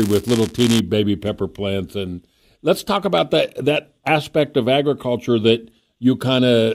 with little teeny baby pepper plants and let's talk about that that aspect of agriculture that you kind of